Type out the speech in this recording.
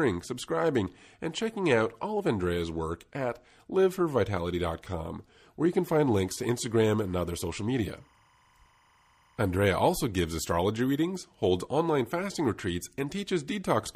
subscribing, and checking out all of Andrea's work at liveforvitality.com, where you can find links to Instagram and other social media. Andrea also gives astrology readings, holds online fasting retreats, and teaches detox